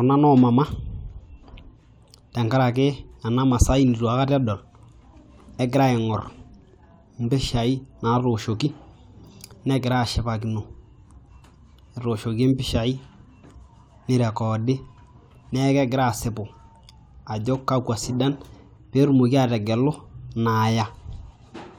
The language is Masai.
kuna noo mama tenkaraki ena masai neitu aikata edol egira aing'or impishai naatooshoki negira aashipakino etooshoki impishai neirekoodi neeku kegira aasipu ajo kwakwa isidan peetumoki aategelu inaaya.